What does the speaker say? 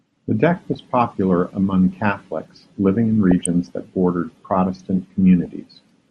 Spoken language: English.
This deck was popular among Catholics living in regions that bordered Protestant communities.